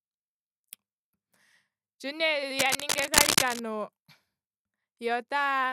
sho ne yaningi egalikano yotaa,